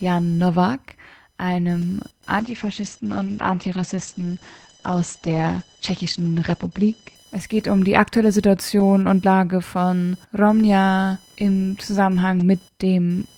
Jan Nowak, einem Antifaschisten und Antirassisten aus der Tschechischen Republik. Es geht um die aktuelle Situation und Lage von Romnia im Zusammenhang mit dem